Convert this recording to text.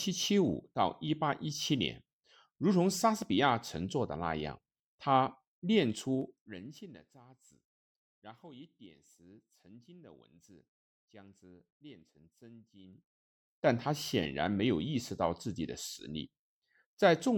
（1775-1817 年），如同莎士比亚曾做的那样，他炼出人性的渣滓，然后以点石成金的文字将之炼成真金。但他显然没有意识到自己的实力，在众